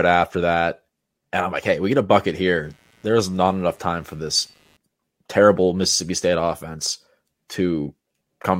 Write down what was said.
after that. And I'm like, hey, we get a bucket here. There's not enough time for this terrible Mississippi State offense to come